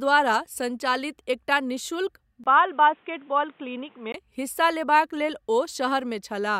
द्वारा सञ्चालित एकटा निःशुल्क बाल बास्केटबॉल क्लिनिकमे हिस्सा लेबाक लेल ओ शहरमे छलाह।